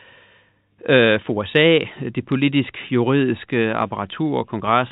øh, for USA, det politisk-juridiske apparatur, kongressen,